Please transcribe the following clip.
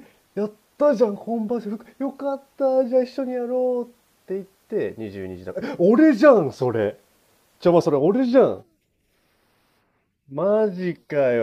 やったじゃんコンバーセ復ンよかったじゃあ一緒にやろうって言って22時だからえ俺じゃんそれちょまそれ俺じゃんマジか